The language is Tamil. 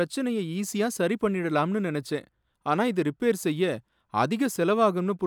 பிரச்சனைய ஈஸியா சரி பண்ணிடலாம்னு நினைச்சேன், ஆனா இத ரிப்பேர் செய்ய அதிக செலவாகும்னு